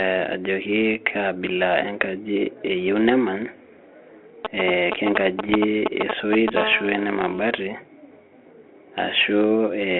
ajoki kaa abila enkaji eyieu nemany ee kenkaji esoit ashu kene mabati ashu ee